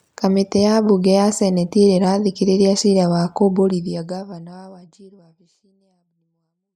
Kamĩtĩ ya mbunge ya seneti ĩrĩa ĩrathikĩrĩria ciira wa kũmbũrithia mgavana wa Wajir wabici-nĩ, Abdi Mohamud,